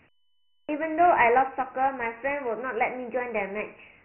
even though I love soccer my friend would not let me join their match